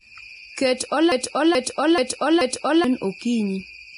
Ket olang' ang'wen okinyi